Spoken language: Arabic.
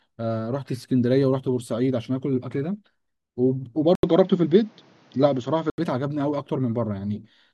آه رحت اسكندريه ورحت بورسعيد عشان اكل الاكل ده وب- وبرضه جربته في البيت لا بصراحه في البيت عجبني قوي اكتر من بره يعني